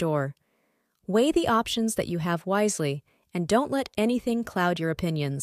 door. Weigh the options that you have wisely, and don't let anything cloud your opinions.